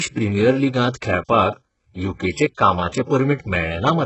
Premier लीगांत खेळपाक U. K. चें कामाचें परमीट मेळ्ळें ना